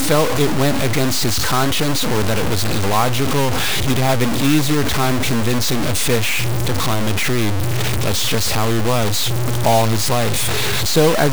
felt it went against his conscience or that it was illogical, you'd have an easier time convincing a fish to climb a tree. That's just how he was all his life. So, as